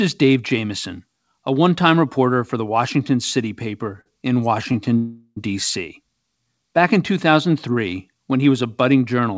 is Dave Jamieson, a one time reporter for the Washington City paper in Washington, D.C. Back in 2003, when he was a budding journalist,